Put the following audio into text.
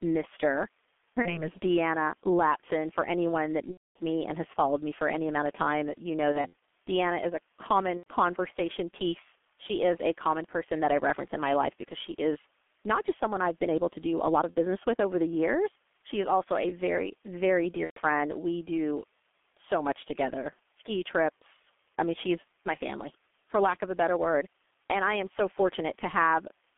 mister. Her is Deanna Latson. For anyone that knows me and has followed me for any amount of time, you know that Deanna is a common conversation piece. She is a common person that I reference in my life because she is not just someone I've been able to do a lot of business with over the years. She is also a very, very dear friend. We do so much together ski trips. I mean, she's my family, for lack of a better word. And I am so fortunate to have